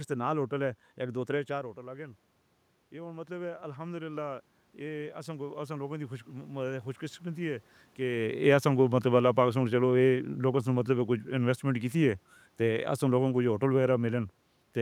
ہوٹل ہے، اک دو طرح چار ہوٹل اگین ایون مطلب ایہ؟ کے آسام مطلب کچھ انویسٹمنٹ کی تھی۔ ایہ آسام لوگوں کو جو ہوٹل وغیرہ ملن،